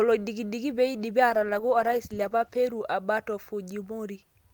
Olodikidiki pedipi atalaku orais liapa Peru Aberto Fujimori.